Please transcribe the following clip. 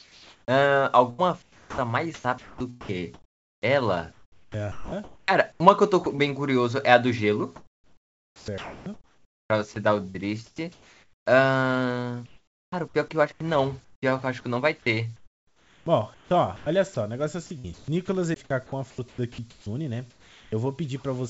Uh, alguma fruta mais rápida do que ela? Aham. Uhum. Cara, uma que eu tô bem curioso é a do gelo. Certo. Pra você dar o drift. Uh... Cara, o pior que eu acho que não. Pior que eu acho que não vai ter. Bom, então, ó, olha só, o negócio é o seguinte. Nicolas, ele ficar com a fruta da Kitsune, né? Eu vou pedir para você